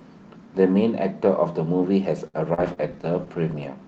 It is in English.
the main actor of the movie has arrived at the premiere